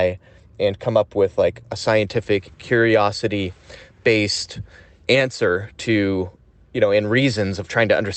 and come up with like a scientific curiosity based answer to, you know, and reasons of trying to